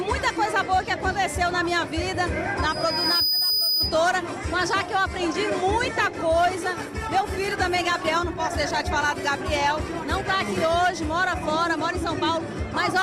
muita coisa boa que aconteceu na minha vida, na, na vida da produtora, mas já que eu aprendi muita coisa, meu filho também, Gabriel, não posso deixar de falar do Gabriel, não está aqui hoje, mora fora, mora em São Paulo, mas